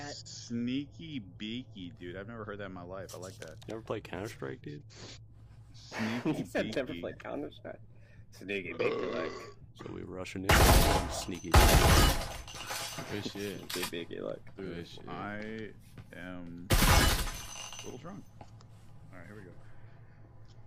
that. Sneaky beaky, dude. I've never heard that in my life. I like that. You ever played Counter Strike, dude. Sneaky beaky. never played Counter Strike. Sneaky beaky, like. So we rushing in. Sneaky. Good shit. Sneaky beaky, like. Good shit. I am a little drunk. All right, here we go.